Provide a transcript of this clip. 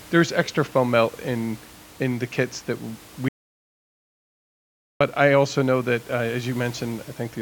there's extra foam melt in in the kits that we but I also know that, uh, as you mentioned, I think the